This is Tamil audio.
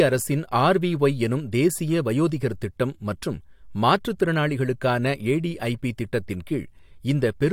அரசின் ஆர்விஒய் எனும் தேசிய வயோதிகர் திட்டம் மற்றும் மாற்றுத்திறளாளிகளுக்கான ஏடிஐபி திட்டத்தின் கீழ் இந்தப் பெரு